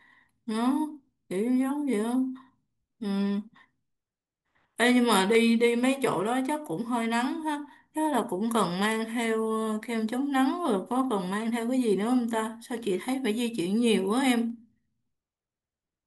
nó kiểu giống vậy đó. Ừ, Ê, nhưng mà đi đi mấy chỗ đó chắc cũng hơi nắng ha. Chắc là cũng cần mang theo ờ, kem chống nắng rồi có cần mang theo cái gì nữa không ta? Sao chị thấy phải di chuyển nhiều quá em?